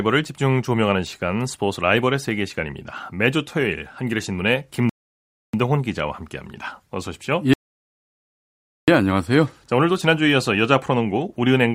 라이벌을 집중 조명하는 시간, 스포츠 라이벌의 세계 시간입니다. 매주 토요일 한겨레 신문의 김동훈 기자와 함께합니다. 어서 오십시오. 예, 안녕하세요. 자, 오늘도 지난주에 이어서 여자 프로농구 우리은행과